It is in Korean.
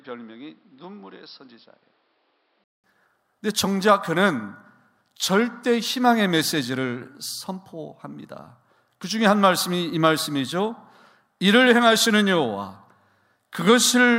별명이 눈물의 선지자예요. 근데 정작 그는 절대 희망의 메시지를 선포합니다. 그 중에 한 말씀이 이 말씀이죠. 이를 행하시는 여호와, 그것을